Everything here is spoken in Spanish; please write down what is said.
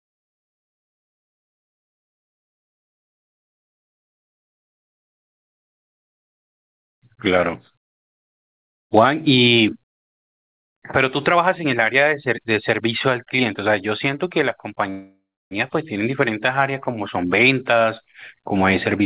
claro. Juan, y Pero tú trabajas en el área de, ser- de servicio al cliente. O sea, yo siento que las compañías pues tienen diferentes áreas como son ventas, como es servicio